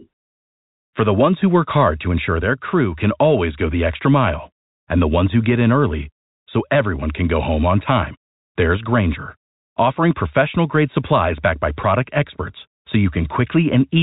For the ones who work hard to ensure their crew can always go the extra mile, and the ones who get in early so everyone can go home on time, there's Grainger, offering professional grade supplies backed by product experts so you can quickly and